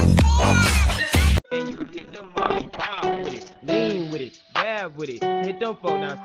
Bob with it, lean with it, dab with it, hit them folk now